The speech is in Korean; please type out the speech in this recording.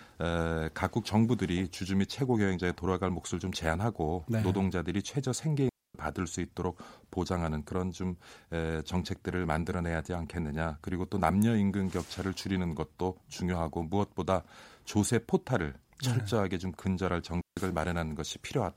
에, 각국 정부들이 주주 및 최고 경영자의 돌아갈 몫을 좀 제한하고 네. 노동자들이 최저 생계임금을 받을 수 있도록 보장하는 그런 좀 에, 정책들을 만들어내야 하지 않겠느냐. 그리고 또 남녀 임금 격차를 줄이는 것도 중요하고 무엇보다 조세 포탈을 네. 철저하게 좀 근절할 정책을 마련하는 것이 필요하다라고